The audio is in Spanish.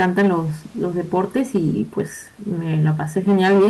encantan los, los deportes y pues me la pasé genial